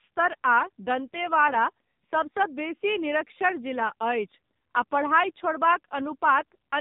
बस्तर आ दन्तेवाड़ा, सबसँ बेसी निरक्षर जिला अछि, आ पढ़ाइ छोड़बाक अनुपात